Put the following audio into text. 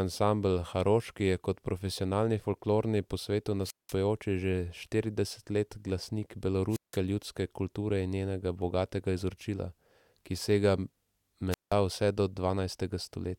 ansambel Haroški je kot profesionalni folklorni po svetu nastopajoči že štirideset let glasnik beloruske ljudske kulture in njenega bogatega izročila, ki sega vse do dvanajstega stoletja.